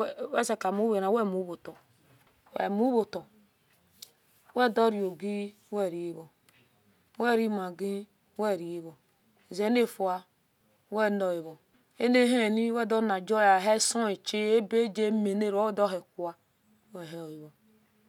sekemuvera wemuota wemuota we dorogi werave were maggi werave zelefia weloare anhien ligoa heseonie abeminaro weoayo